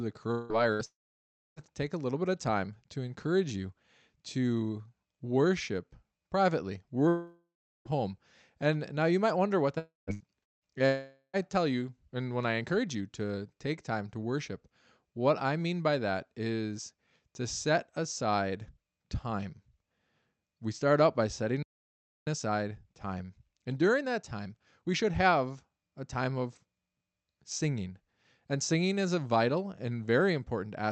the coronavirus, to take a little bit of time to encourage you to worship privately, worship home. And now you might wonder what means. And I tell you, and when I encourage you to take time to worship, what I mean by that is to set aside time we start out by setting aside time. And during that time, we should have a time of singing. And singing is a vital and very important